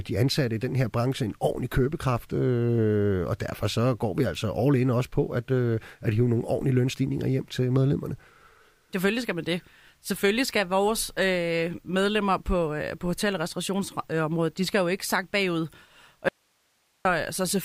de ansatte i den her branche en ordentlig købekraft, øh, og derfor så går vi altså all in også på at, øh, at hive nogle ordentlige lønstigninger hjem til medlemmerne? Selvfølgelig skal man det. Selvfølgelig skal vores øh, medlemmer på, øh, på hotel- og restaurationsområdet, de skal jo ikke sagt bagud. så, så